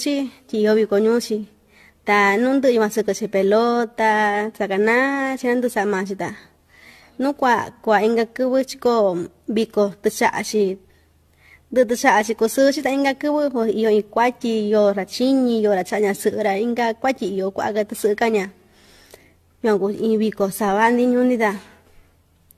tyi iyo viko ñuu‑chi ta nu ndɨ'ɨ yukuan sɨkɨ‑chi pelota, sakaná‑chi na ndɨ'ɨ sa'a maa‑chi ta nuu kua kua inka kɨvɨ chiko viko tɨcha'a‑chi ndɨ'ɨ tɨcha'a‑chi kusɨɨ‑chi ta inka kɨvɨ iyo iin kuatyi yoo‑ra chíñi yoo‑ra cha'a ña'a sɨ'ɨ‑ra inka kuatyi iyo kua'a‑ka tɨsɨ'ɨ kaña yukuan kuu iin viko sava'a‑ndi ñuu‑ndi ta